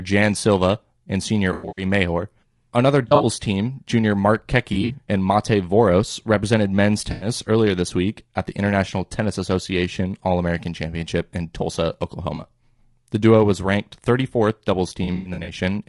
Jan Silva and senior Ori Mayhor. Another doubles team, junior Mark Kecky and Mate Voros, represented men's tennis earlier this week at the International Tennis Association All American Championship in Tulsa, Oklahoma. The duo was ranked 34th doubles team in the nation